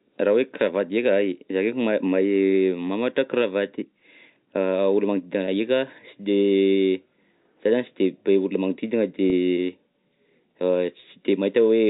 hoe kravaty ndreka hay, za ndreky maha- mahay mamatotra kravaty, a olo magnodidina anahy ndreka sy de za zany tsy de be olo magnodidina de a tsy de mahita hoe